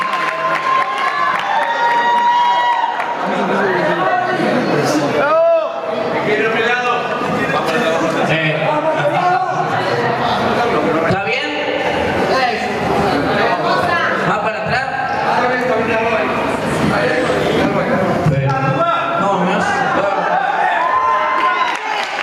¿Está bien? Ah, para